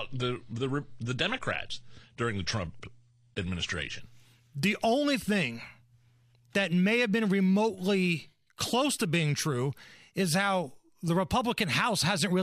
the the the Democrats during the Trump administration. The only thing that may have been remotely close to being true is how the Republican House hasn't really